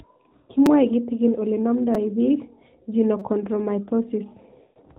Kimwae kitigin ole namdoi piik Genochondromatosis